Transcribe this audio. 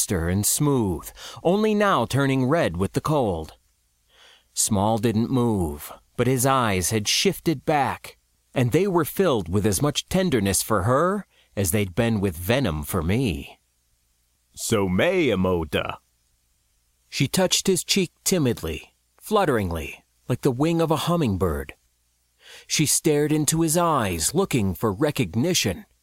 and smooth, only now turning red with the cold. Small didn't move, but his eyes had shifted back, and they were filled with as much tenderness for her as they'd been with venom for me. So may Emoda. She touched his cheek timidly, flutteringly, like the wing of a hummingbird. She stared into his eyes, looking for recognition,